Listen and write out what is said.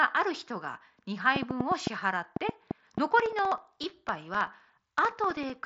がある人が2杯分を支払って残りの1杯は後で